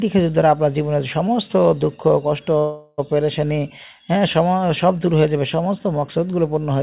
খেজুর দ্বারা আপনার জীবনের সমস্ত দুঃখ কষ্ট পেরেশানি হ্যাঁ সম সব দূর হয়ে যাবে সমস্ত মকসদগুলো পূর্ণ হয়ে